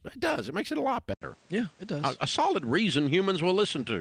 it does. It makes it a lot better. Yeah, it does. A, a solid reason humans will listen to.